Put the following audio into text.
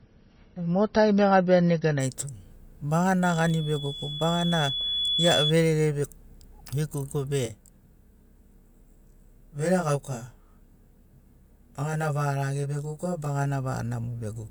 Nai mo taim egabiani neganai tu bagana gani vegogo, bagana verere vegogo be veregauka bagana vaga rage vegogoa bagana vaga namo vegogoa.